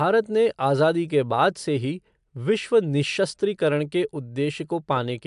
भारत ने आजादी के बाद से ही विश्व निःशस्त्रीकरण के उद्देश्य को पाने के